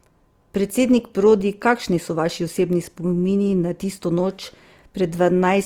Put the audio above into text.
Predsednik Prodi, kakšni so vaši osebni spomini na tisto noč pred dvanajstimi